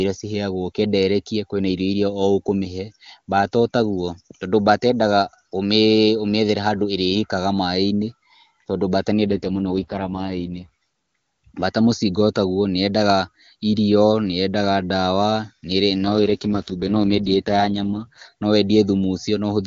iria ciheagwo, ukĩenda ĩrekie kwĩ na irio iria o ũkũmĩhe, mbata o taguo. Tondũ mbata yendaga ũmĩethere handũ ĩrĩrikaga maaĩ-inĩ tondũ mbata nĩ yendete mũno gũikara maaĩ-inĩ. Mbata mũcinga o taguo, nĩ yendaga irio, nĩ yendaga ndawa, no ĩrekie matumbĩ, no ũmĩendie ĩ ta ya nyama, no wendie thumu ũcio, no ũhũthĩre